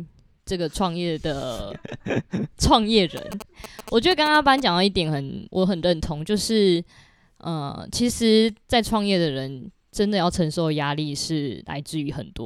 这个创业的 创业人，我觉得刚刚班讲到一点很，我很认同，就是呃，其实，在创业的人真的要承受压力，是来自于很